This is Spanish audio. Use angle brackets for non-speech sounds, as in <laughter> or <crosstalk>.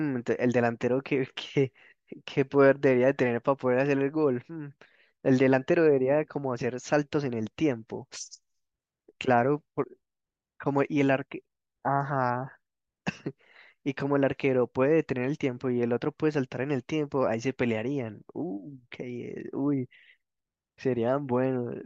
mm, ent- el delantero que, <laughs> que, ¿Qué poder debería de tener para poder hacer el gol? Hmm, El delantero debería de como hacer saltos en el tiempo. Claro, como y el arque... Ajá. Y como el arquero puede detener el tiempo y el otro puede saltar en el tiempo, ahí se pelearían. Uh, qué- Uy, serían buenos.